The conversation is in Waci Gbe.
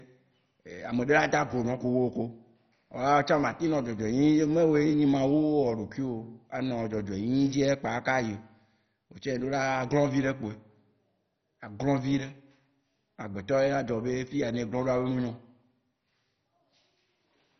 gbɔ ɖɛa, ye kpoe nyo.